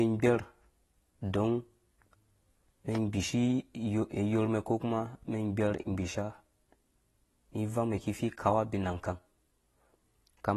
gbɛr don mɛn gbishi iyɔr mɛn ko kuma mɛn gbɛr igisha ni ivang mɛn vil kau abin na kang kama